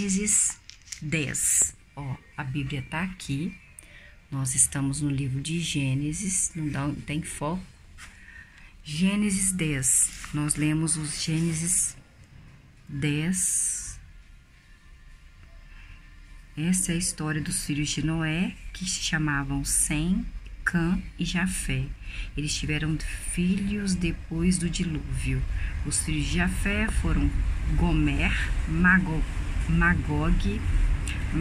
Gênesis 10. Ó, a Bíblia está aqui. Nós estamos no livro de Gênesis, não, dá, tem foco. Gênesis 10. Nós lemos os Gênesis 10 essa é a história dos filhos de Noé, que se chamavam Sem, Cã e Jafé. Eles tiveram filhos depois do dilúvio. Os filhos de Jafé foram Gomer, Magog, Magog